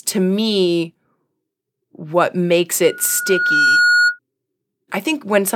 to me what makes it sticky. I think when